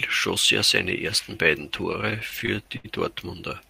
schoss er seine ersten beiden Tore für die Dortmunder.